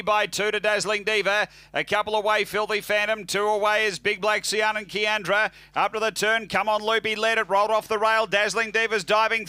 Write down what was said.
by two to Dazzling Diva. A couple away, Filthy Phantom. Two away is Big Black Sian and Keandra. Up to the turn, come on, Loopy led it, rolled off the rail. Dazzling Diva's diving